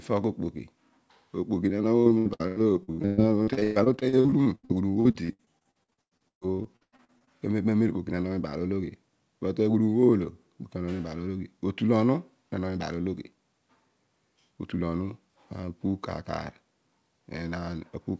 before ko okpoki okpoki na nogho moiy mebaal ologhi aghudum obho odi po kamem kamem okpoki na nogho mebaal ologhi but aghudum obho oolo okpoki onoghodio mebaal ologhi otulonu na nogho mebaal ologhi otulonu apu kaar enaan apu